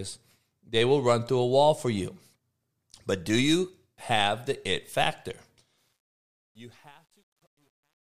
They will run through a wall for you. But do you have the it factor? You have to co- you have